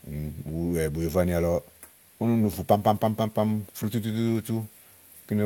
bùyòvoè áni àlɔ úni úni no fù. pam pam pam pam frutu tu tuutu. kíni